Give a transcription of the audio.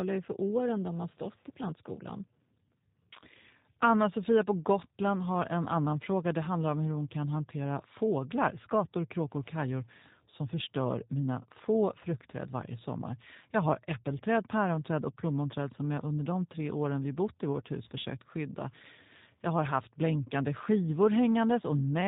ju för åren de har stått i plantskolan. Anna-Sofia på Gotland har en annan fråga. Det handlar om hur hon kan hantera fåglar, skator, kråkor, kajor som förstör mina få fruktträd varje sommar. Jag har äppelträd, päronträd och plommonträd som jag under de tre åren vi bott i vårt hus försökt skydda. Jag har haft blänkande skivor hängandes och nät